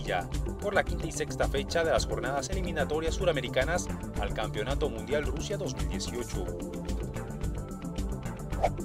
por la quinta y sexta fecha de las jornadas eliminatorias suramericanas al Campeonato Mundial Rusia 2018.